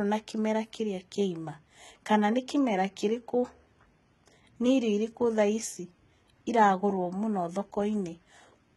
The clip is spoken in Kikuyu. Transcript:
na kĩmera kĩrĩa kĩoima. Kana nĩ kĩmera kĩrĩkũ, nĩ irio irĩkũ thaa ici iragũrwo mũno thoko-inĩ.